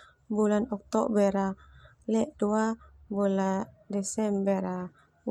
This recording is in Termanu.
Bulan Oktober ledo bulan Desember